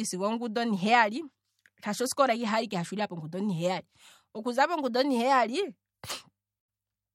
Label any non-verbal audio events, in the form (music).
sigo ongundu ontiheyali, shaashi osikola okwali ike ya shuulila sigo omongundu onti heyali, okuza ne mongundu onti heyaali (noise)